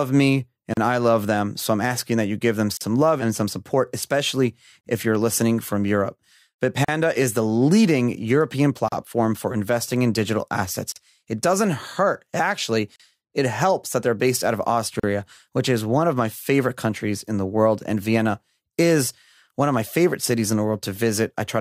me and I love them. So I'm asking that you give them some love and some support, especially if you're listening from Europe. Bitpanda is the leading European platform for investing in digital assets. It doesn't hurt. Actually, it helps that they're based out of Austria, which is one of my favorite countries in the world. And Vienna is one of my favorite cities in the world to visit. I try